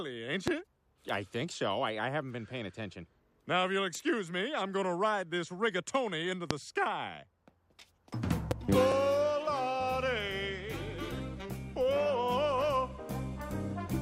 Italy, ain't you? I think so. I, I haven't been paying attention. Now, if you'll excuse me, I'm going to ride this rigatoni into the sky. Volare, oh,